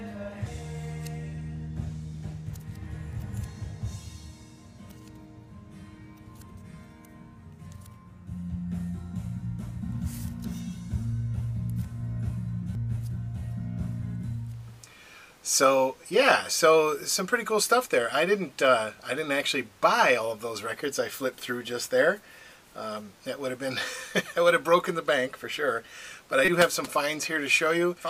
So yeah, so some pretty cool stuff there. I didn't uh, I didn't actually buy all of those records. I flipped through just there. Um, that would have been that would have broken the bank for sure. But I do have some finds here to show you. Found